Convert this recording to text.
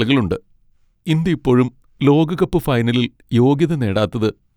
ആളുകളുണ്ട്. ഇന്ത്യ ഇപ്പഴും ലോകകപ്പ് ഫൈനലിൽ യോഗ്യത നേടാത്തത്